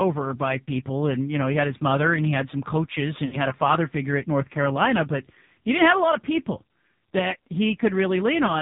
over by people. And, you know, he had his mother and he had some coaches and had a father figure at North Carolina, but he didn't have a lot of people that he could really lean on.